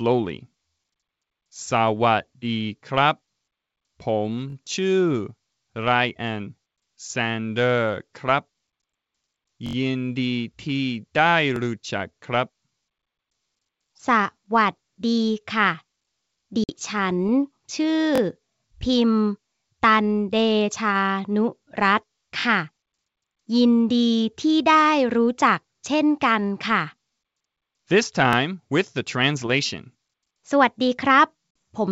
slowly. สวัสดีครับ ผมชื่อไรอัน แซนเดอร์ครับ ยินดีที่ได้รู้จักครับ สวัสดีค่ะ ดฉันชื่อ พิมพ์ ตันเดชานุรัตค่ะ ยินดีที่ได้รู้จักเช่นกันค่ะ This time with the translation. สวัสดีครับ ผม